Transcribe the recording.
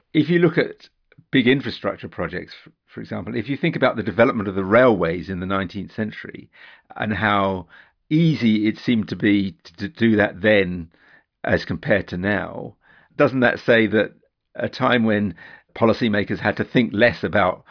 If you look at big infrastructure projects, for, example, if you think about the development of the railways in the 19th century and how easy it seemed to be to, to do that then as compared to now, doesn't that say that a time when policymakers had to think less about